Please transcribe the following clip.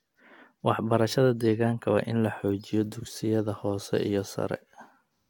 Waxbarashada deegaanka waa in la xoojiyo dugsiyada hoose iyo sare.